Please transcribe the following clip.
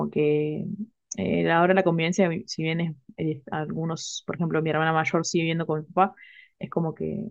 que eh, ahora la convivencia, si bien es, es algunos, por ejemplo, mi hermana mayor sigue viviendo con mi papá, es como que